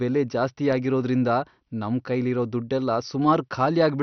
ಬೆಲೆ ಜಾಸ್ತಿ ಆಗಿರೋದ್ರಿಂದ ನಮ್ಕೈಲಿರೋ ದುಡ್ಡೆಲ್ಲ ಸುಮಾರ್ ಖಾಲಿಯಾಗ್ಬಿಡತ್ತೇನೋ